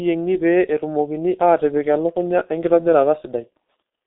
keyieng'I pee etumokini aatipik elukunya enkitobirata sidai.